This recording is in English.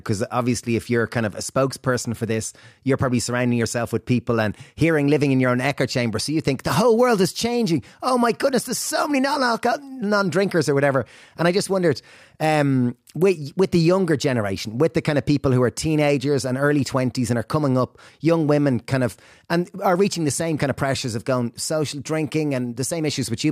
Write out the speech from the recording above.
because obviously, if you're kind of a spokesperson for this, you're probably surrounding yourself with people and hearing living in your own echo chamber. So you think the whole world is changing. Oh my goodness, there's so many non alcohol non drinkers or whatever. And I just wondered, um, with with the younger generation, with the kind of people who are teenagers and early twenties and are coming up, young women kind of and are reaching the same kind of pressures of going social drinking and the same issues which you